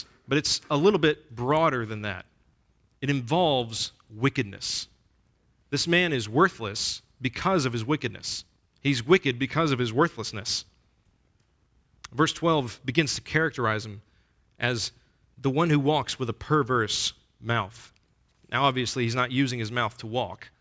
but it's a little bit broader than that. It involves wickedness. This man is worthless because of his wickedness. He's wicked because of his worthlessness. Verse 12 begins to characterize him as the one who walks with a perverse mouth. Now, obviously, he's not using his mouth to walk,